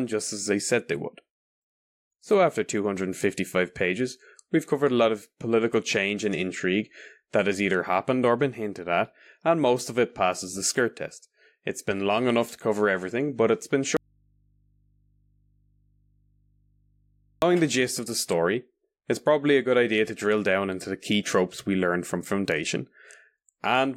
just as they said they would. So, after 255 pages, we've covered a lot of political change and intrigue that has either happened or been hinted at, and most of it passes the skirt test. It's been long enough to cover everything, but it's been short Knowing the gist of the story, it's probably a good idea to drill down into the key tropes we learned from Foundation and